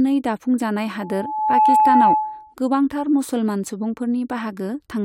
दाफुंजानाय हादोर पाकिस्तानआव गोबांथार मुसलमान सुबुंफोरफोरनि बाहागो